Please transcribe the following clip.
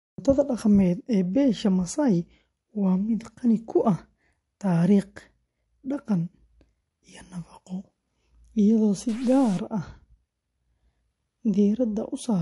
Cuntada dhaqameed ee beesha Maasai waa mid qani ku ah taariikh, dhaqan iyo nafaqo, iyadoo si gaar ah diiradda u